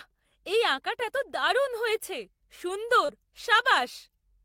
এই আঁকাটা তো দারুণ হয়েছে, সুন্দর! সাবাশ!